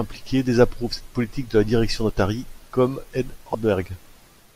impliqués désapprouvent cette politique de la direction d'Atari, comme Ed Rodberg.